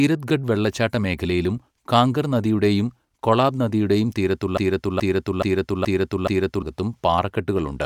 തീരഥ്ഗഡ് വെള്ളച്ചാട്ട മേഖലയിലും കാംഗർ നദിയുടെയും കൊളാബ് നദിയുടെയും തീരത്തുള്ള ഭാഗത്തും പാറക്കെട്ടുകൾ ഉണ്ട്.